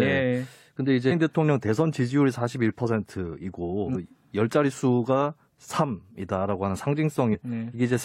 예. 근데 이제 문재인 대통령 대선 지지율이 41%이고 열자리 수가 3이다라고 하는 상징성이 네. 이게 이제